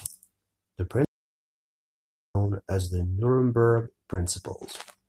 The known as the Nuremberg Principles.